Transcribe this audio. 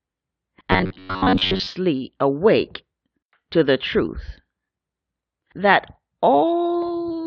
and consciously awake to the truth that all